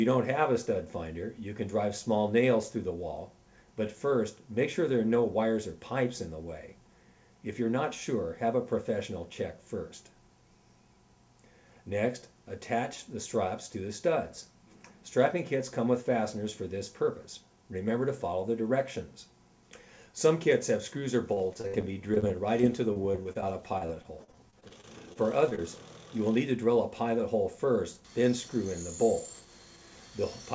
you don't have a stud finder, you can drive small nails through the wall, but first, make sure there are no wires or pipes in the way. If you're not sure, have a professional check first. Next, attach the straps to the studs. Strapping kits come with fasteners for this purpose. Remember to follow the directions. Some kits have screws or bolts that can be driven right into the wood without a pilot hole. For others, you will need to drill a pilot hole first, then screw in the bolt. The